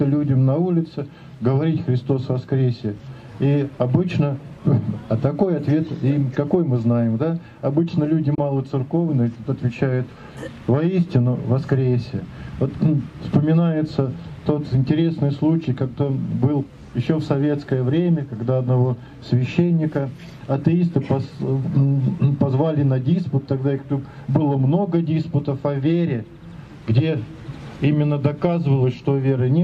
людям на улице говорить «Христос воскресе!» И обычно, а такой ответ и какой мы знаем, да? Обычно люди мало церковные отвечают «Воистину воскресе». Вот вспоминается тот интересный случай, как-то был еще в советское время, когда одного священника, атеиста поз, позвали на диспут, тогда их тут было много диспутов о вере, где именно доказывалось, что веры нет,